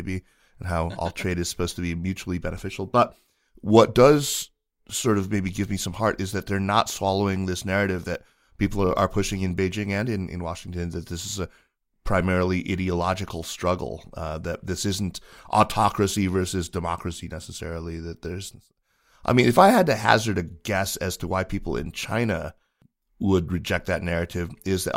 maybe and how all trade is supposed to be mutually beneficial. But what does sort of maybe give me some heart is that they're not swallowing this narrative that people are pushing in Beijing and in, in Washington that this is a primarily ideological struggle, uh, that this isn't autocracy versus democracy necessarily, that there's. I mean, if I had to hazard a guess as to why people in China would reject that narrative, is that